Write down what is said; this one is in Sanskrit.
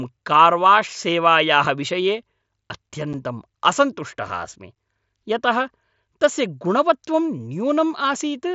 कार्वाश्सेवायाः विषये अत्यन्तं असन्तुष्टः अस्मि, यतः तस्य गुणवत्वं न्यूनम् आसीत्।